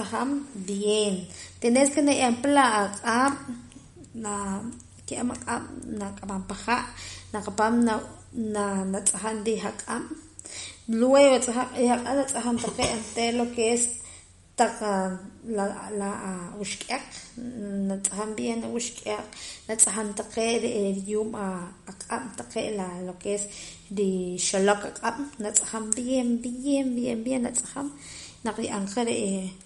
tz'ajaam bien tenes que na ye'eem pa la aq'aab' la ka'ab' aq'aab' na k'amaampa ha' naqapaam na tz'ajaam riij aq'aab' luego natza'jaam oontera lo que es taq a la uxk'aq natz'ajaam bien awuxk'aq na tz'ajaam taqee' reh riyuub' aq'aab' taqee' lo que es riuxk'aq' riloq' aq'aab' bien bien natz'ajaam na ye'eem qa